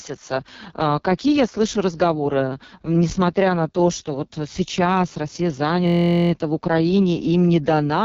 месяца. А, какие я слышу разговоры, несмотря на то, что вот сейчас Россия занята в Украине, им не до